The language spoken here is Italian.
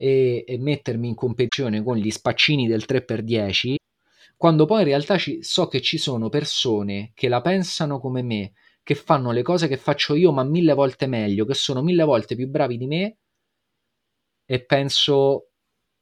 e, e mettermi in competizione con gli spaccini del 3x10 quando poi in realtà ci, so che ci sono persone che la pensano come me, che fanno le cose che faccio io ma mille volte meglio, che sono mille volte più bravi di me e penso